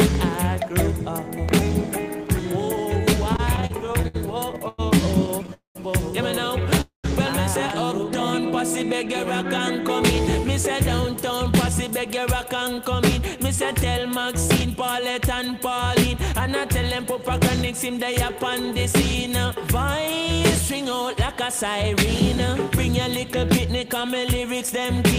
posse beggar rock and come in. Me say downtown posse beggar rock and come in. Me say tell Maxine, Paulette and Pauline, and I tell them Papa Chronixx him die upon the scene. Vice string out like a siren. Bring your little picnic, and my lyrics them